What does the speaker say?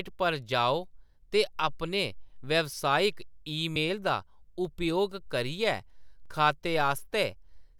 पर जाओ ते अपने व्यावसायिक ईमेल दा उपयोग करियै खाते आस्तै